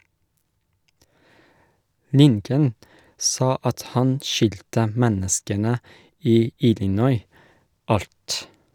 - Lincoln sa at han skyldte menneskene i Illinois alt.